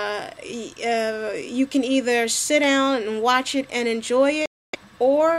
uh, you can either sit down and watch it and enjoy it, or